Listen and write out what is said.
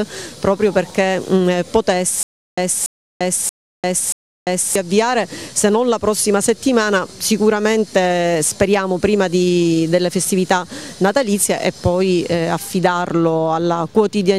proprio perché mh, mm, eh, potesse avviare se non la prossima settimana Toscana sicuramente speriamo prima di, delle festività natalizie e poi eh, affidarlo alla quotidianità